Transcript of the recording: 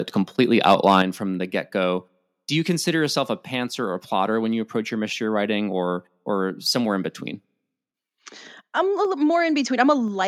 it completely outlined from the get go. Do you consider yourself a pantser or a plotter when you approach your mystery writing, or or somewhere in between? I'm a little more in between. I'm a light